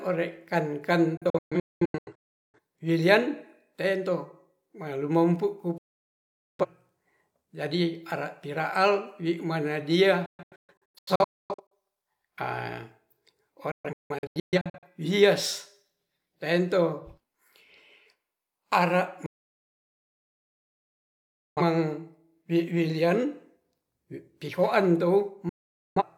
ore' kan-kan to memang wilian teen to malumompu kupang jadi ara pira'al wimana manadia sop ore manadia wies taento are memang bi'wiliawaran pihoan tow